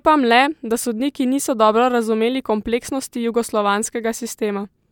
le, da sodniki niso dobro razumeli kompleksnosti jugoslovanskega sistema.